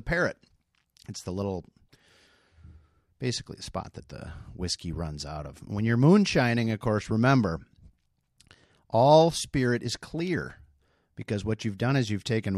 parrot. It's the little, basically, the spot that the whiskey runs out of. When you're moonshining, of course, remember, all spirit is clear because what you've done is you've taken